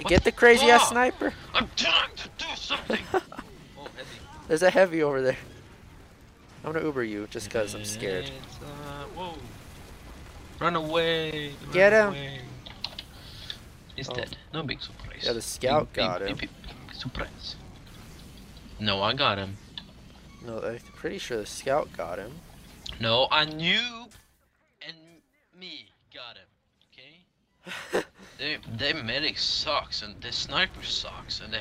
Get the, crazy fuck? ass sniper. I'm trying to do something. oh, There's a heavy over there. I'm gonna Uber you just because I'm uh, scared. Uh, whoa! Run away! Run Get him! Away. He's oh. dead. No big surprise. Yeah, the scout big, got big, him. Big, big, surprise. No, I got him. No, I'm pretty sure the scout got him. No, I knew, and me got him. Okay. they, they medic sucks and the sniper sucks and the